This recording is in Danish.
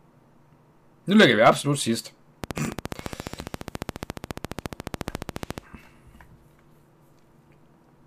Nu ligger vi absolut sidst.